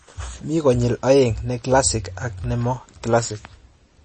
Mi konyil oeng' : ne classic ak nemo classic.